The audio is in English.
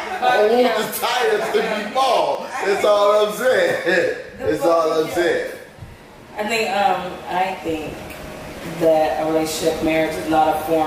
I want the tires to be bald. That's all I'm saying. That's all I'm saying. I think um, I think that a relationship, marriage is not a